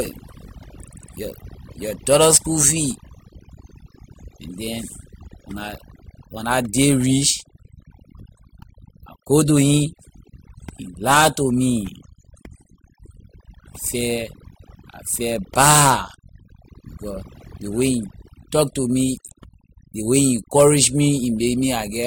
your your daughter school fees and then when la when la day reach I go to him he lie to me I felt I felt bad because ley way he talk to me ley way he encourage me he make me I get